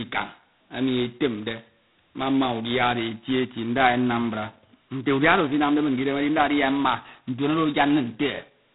ikan emi etemde. Mme ma udia oro eti eti ndaha e- nnam mbra. Nte udia oro esinamde min ke idem edi ndadia e mma ntuen oro ayad nin nte